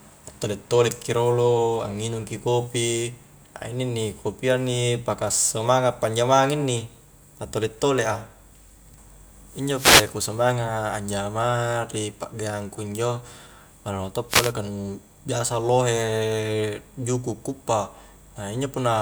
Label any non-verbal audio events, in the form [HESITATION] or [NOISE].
attole tole ki rolo anginung ki kopi a inni inni kopia inni pakassemanga' panjamang inni na tole-tole a injo pole ku sumanga' anjama ri pa'gaeang ku injo [UNINTELLIGIBLE] ka nu biasa lohe juku' ku uppa, [HESITATION] injo punna